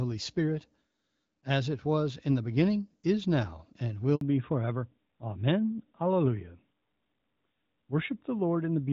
Holy Spirit, as it was in the beginning, is now, and will be forever. Amen. Alleluia. Worship the Lord in the